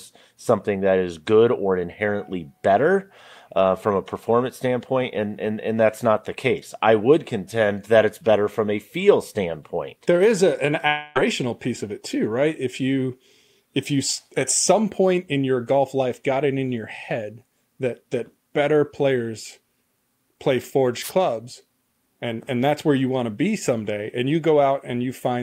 something that is good or inherently better uh, from a performance standpoint, and, and and that's not the case. I would contend that it's better from a feel standpoint. There is a, an aspirational piece of it too, right? If you if you at some point in your golf life got it in your head that that better players play forged clubs and and that's where you want to be someday and you go out and you find